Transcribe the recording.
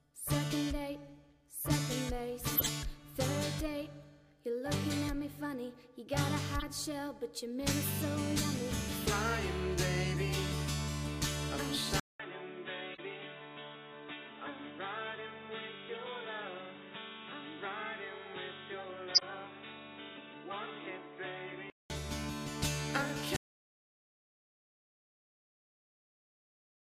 Second date, second base. Third date, you're looking at me funny. You got a hot shell, but your mirror's so yummy. Flying.